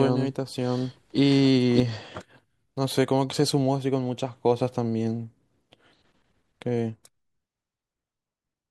en mi habitación. Y no sé, como que se sumó así con muchas cosas también. Que